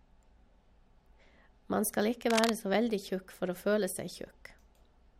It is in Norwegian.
Man skal ikke være så veldig tjukk for å føle seg tjukk.